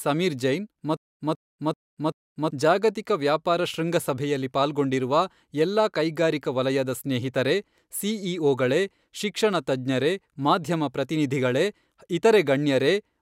ಸಮೀರ್ ಜೈನ್ ಮತ್ತು ಜಾಗತಿಕ ವ್ಯಾಪಾರ ಶೃಂಗಶಭೆಯಲ್ಲಿ ಪಾಲ್ಗೊಂಡಿರುವ ಎಲ್ಲಾ ಕೈಗಾರಿಕಾ ವಲಯದ ಸ್ನೇಹಿತರೇ, ಸಿಇಒಗಳೇ, ಶಿಕ್ಷಣ ತಜ್ಞರೇ, ಮಾಧ್ಯಮ ಪ್ರತಿನಿಧಿಗಳೇ, ಇತರೆ ಗಣ್ಯರೇ,